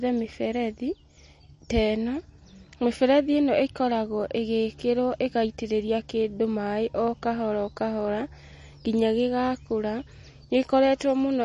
mĩberethi teno. Mĩberethi ĩno ĩkoragwo ĩgĩkĩrwo ĩgaitĩrĩria kĩndũ maaĩ okahora okahora nginya gĩgakũra. Nĩ ĩkoretwo mũno